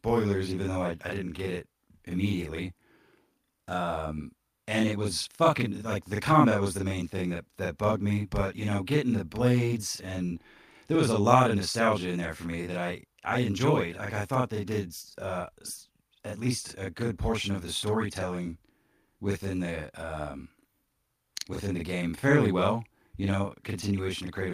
spoilers even though I, I didn't get it immediately um and it was fucking like the combat was the main thing that that bugged me but you know getting the blades and there was a lot of nostalgia in there for me that I I enjoyed like I thought they did uh at least a good portion of the storytelling within the um within the game fairly well. You know, continuation of Kratos'